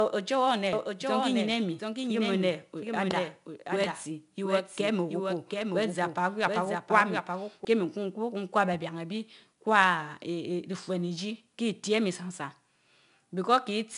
ochorwor oruneh, itson kii yin emii feh meh neh adan, weh tii yeh weh keh mii okuor, weh zeh apaagwi apaaga okwamii, keh min kun bu kun kwa abian ebii, ka eeeh eeh ifuen ijii kii tii emi tsan san, because tii